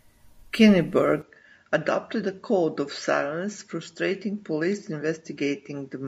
Kinniburgh adopted a code of silence, frustrating police investigating the